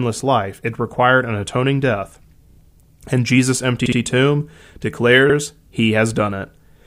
life, it required an atoning death. And Jesus' empty tomb declares he has done it.